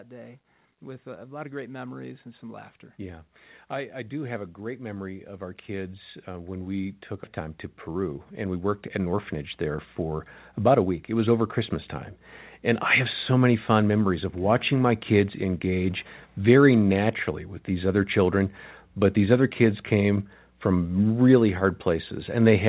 day with a, a, lot of great memories and some laughter. Yeah, I, I do have a great memory of our kids uh, when we took lifetime to Peru, and we worked at an orphanage there for about a week. It was over Christmas time. And I have so many fond memories of watching my kids engage very naturally with these other children. But these other kids came from really hard places and they